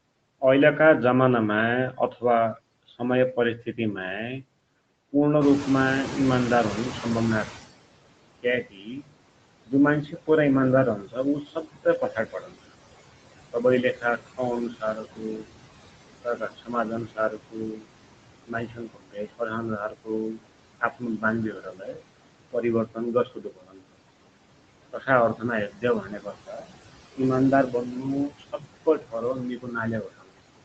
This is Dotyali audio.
ऐलका जमानामा वा समय परिस्थितिमा पूर्ण रुप मा इमान्दार हुन् सम्भव नाइँ थिन, जु मान्सु पुरा इमान्दार हुन्छ, उ सधै पछाडी पडुञ्छ, तबैकी लेखा ठाउँ अन्सारको, तै का समाज अन्सारको, मान्सुन्को भेषभुसा अन्सारको आफ्नो बानि बेहोरा लै परिबर्तन गरि सक्दु पडुञ्छ, तसाइ अर्थमा हेद्द्यौ भुण्यापाछा इमान्दार बन्नु सबै ठौर निको नाइँ लै होइ सक्दो।